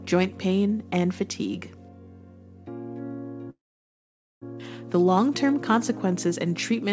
joint pain, and fatigue. The long term consequences and treatment